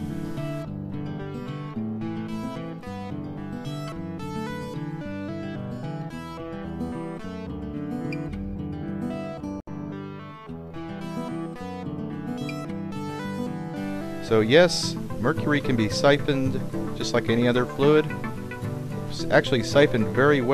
So yes, mercury can be siphoned just like any other fluid. It's actually siphoned very